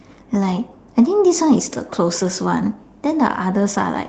like I think this one is the closest one then the others are like